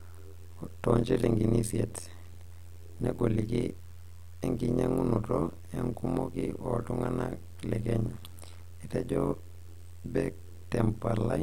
too njilingini isiet, negoliki enkinyangunoto enkumoki ooltunganak le Kenya," etejo Bake te mpalai